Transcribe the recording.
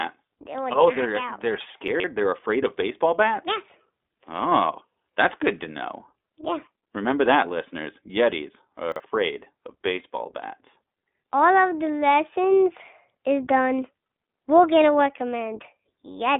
bat. They oh, they're out. they're scared. They're afraid of baseball bats. Yes. Oh, that's good to know. Yeah. Remember that, listeners. Yetis are afraid of baseball bats. All of the lessons is done. We're gonna recommend Yeti